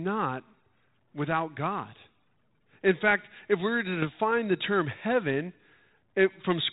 not without God. In fact, if we were to define the term heaven it, from